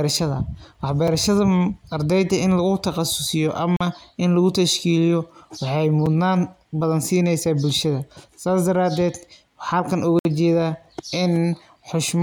beerashada wax beerashaa ardeyda in lagutaqsusiyo ama in lagu tashkiiliyo waxee mudnaan badan siineysa bulshada saas daraateed waxa halkan uga jeeda in xushmo